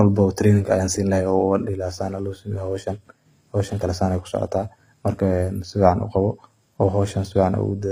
walbaba training ayan sini laha oo an dihi laha sidan aya losameya howshan, howshan kale sidan kusocota marka sifican uqawo oo howshan sifican ogudadal